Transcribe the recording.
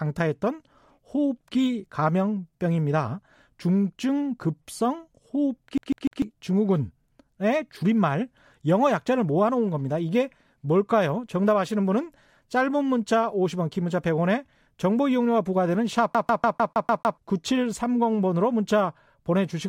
강타했던 호흡기 감염병입니다. 중증 급성 호흡기 증후군의 줄임말 영어 약자를 모아놓은 겁니다. 이게 뭘까요? 정답 아시는 분은 짧은 문자 50원, 긴 문자 100원에 정보 이용료가 부과되는 샵 9730번으로 문자 보내주시거나